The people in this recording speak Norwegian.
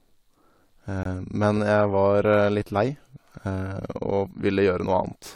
Men jeg var litt lei, og v ville gjøre noe annet.